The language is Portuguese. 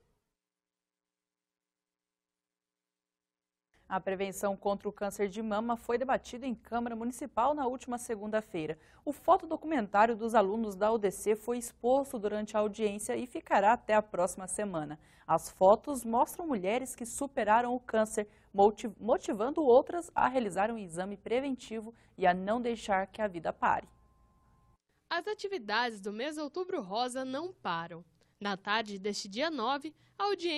A prevenção contra o câncer de mama foi debatida em Câmara Municipal na última segunda-feira. O fotodocumentário dos alunos da UDC foi exposto durante a audiência e ficará até a próxima semana. As fotos mostram mulheres que superaram o câncer, motivando outras a realizar um exame preventivo e a não deixar que a vida pare. As atividades do mês Outubro Rosa não param. Na tarde deste dia 9, a audiência